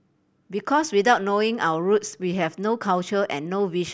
because without knowing our roots we have no culture and no vision